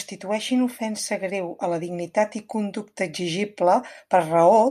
constitueixin ofensa greu a la dignitat i conducta exigible per raó